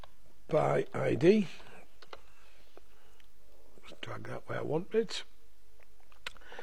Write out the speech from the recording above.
by ID. Just drag that where I want it.